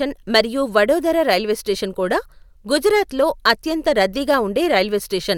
మరియు Vadodara railway station కూడా గుజరాత్లో అత్యంత రద్దీగా ఉండే రైల్వే స్టేషన్,